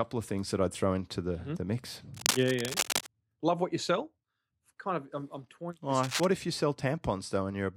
couple of things that I'd throw into the, mm-hmm. the mix. Yeah, yeah. Love what you sell? kind of I'm, I'm torn. What if you sell tampons though, and you're a